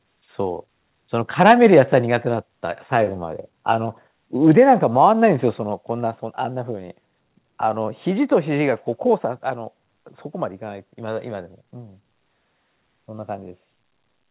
そう。その絡めるやつは苦手だった、最後まで。あの、腕なんか回んないんですよ、その、こんな、そん、あんな風に。あの、肘と肘がこう交差、あの、そこまでいかない、今だ、今でも。うん。そんな感じです。